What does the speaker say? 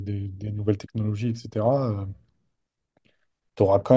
des- des nouvelles technologies, etc. tu auras quand